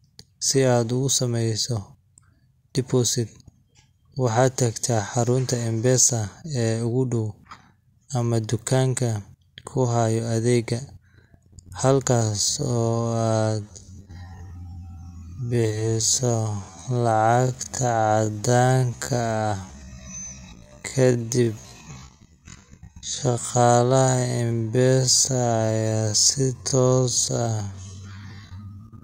Si aad ugu sameyso deposit, waxaad tagtaa xarunta M-PESA ee ugu dhow ama dukaanka ku haya adeegga, halkaas oo aad bixiso lacagta caddaanka ah. Kadib, shaqaalaha M-PESA ayaa si toos ah